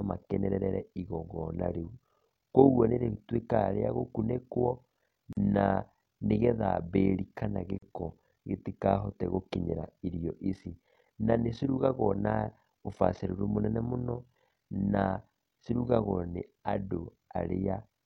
makenerere igongona rĩũ, kouguo nĩrĩtuĩkaga rĩa gũkunĩkwo, na nĩgetha mbĩri kana gĩko gĩtikahote gũkinyĩra irio ici, na nĩcirugagwo na ũbacirĩru mũnene mũno na cirugagwo nĩ andũ arĩa